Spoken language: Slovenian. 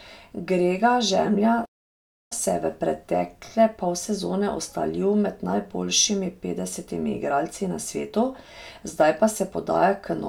Grega Žemlja se je v pretekle pol sezone ustalil med najboljšimi petdesetimi igralci na svetu, zdaj pa se podaja k